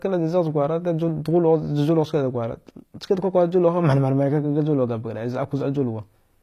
du da ju luwa cka kwara, ci ci da kwara, man-man. Zaɗaku zaɗa ju luwa